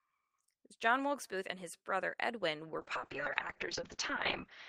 John Wilkes Booth and his brother Edwin were popular actors of the time,